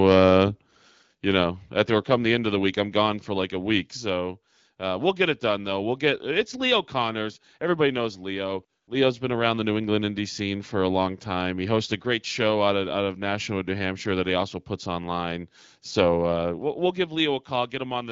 uh, you know, at the, or come the end of the week, I'm gone for like a week. So uh, we'll get it done though. We'll get it's Leo Connors. Everybody knows Leo. Leo's been around the New England indie scene for a long time. He hosts a great show out of out of Nashua, New Hampshire that he also puts online. So uh, we'll, we'll, give Leo a call, get him on